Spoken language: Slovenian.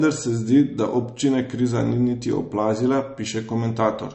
se zdi, da občine kriza ni niti oplazila, piše komentator.